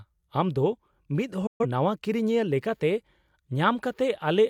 ! ᱟᱢ ᱫᱚ ᱢᱤᱫ ᱦᱚᱲ ᱱᱟᱣᱟ ᱠᱤᱨᱤᱧᱤᱭᱟᱹ ᱞᱮᱠᱟᱛᱮ ᱧᱟᱢ ᱠᱟᱛᱮ ᱟᱞᱮ